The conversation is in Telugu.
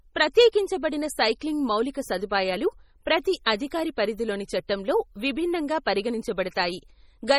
ప్రత్యేకించబడిన సైక్లింగ్ మౌలిక సదుపాయాలు ప్రతి అధికార పరిధిలోని చట్టంలో విభిన్నంగా పరిగణించబడతాయి,